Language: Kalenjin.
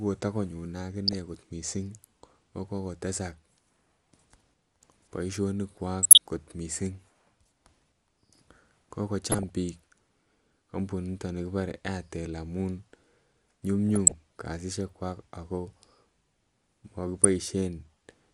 kotakonyone akine kot mising, ko kokotesak boisionikwak kot mising. Kokocham biik kampuninitok kipare Airtel amun nyumnyum kasisiekwak ago mokiboisien